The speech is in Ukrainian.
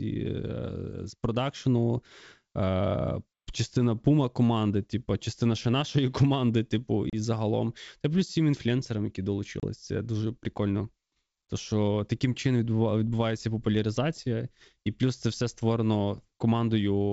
е, з продакшену. Е, частина пума команди, типу, частина ще нашої команди, типу, і загалом. Та плюс всім інфлюенсерам, які долучились. Це дуже прикольно то що таким чином відбувається популяризація, і плюс це все створено командою